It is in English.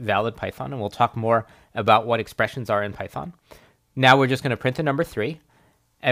valid Python. And we'll talk more about what expressions are in Python. Now we're just going to print the number 3. And